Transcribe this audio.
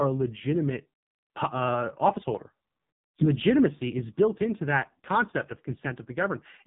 a legitimate uh, office holder, legitimacy is built into that concept of consent of the governed.